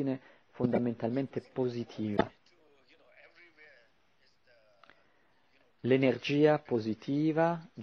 fondamentalmente positiva. L'energia positiva